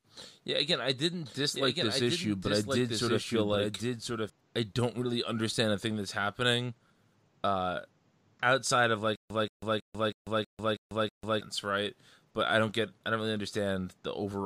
yeah, again, I didn't dislike this issue, but I did sort of feel like I don't really understand a thing that's happening. Uh, outside of like sense, right? But I don't get, I don't really understand the overall